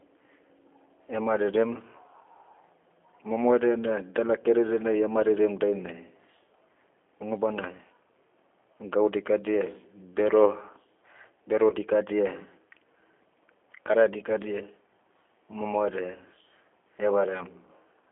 marerem, momoherea na dala kererenai marerem dainai, unubana, gau dikadia, bero- bero dikadia, kara dikadia, momoherea, evaram